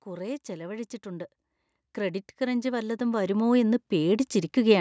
കുറേ ചെലവഴിച്ചിട്ടുണ്ട്; credit crunch വല്ലതും വരുമോ എന്ന് പേടിച്ചിരിക്കുകയാണ്